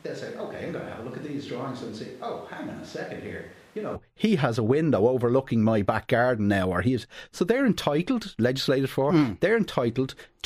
they'll say, okay, I'm going to have a look at these drawings and see, oh, hang on a second here. You know, he has a window overlooking my back garden now, or he's. So they're entitled, legislated for, mm. they're entitled